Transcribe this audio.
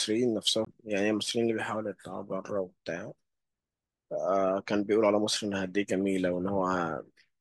المصريين نفسهم يعني المصريين اللي بيحاولوا يطلعوا بره وبتاع آه كان بيقول على مصر انها قد ايه جميله وان هو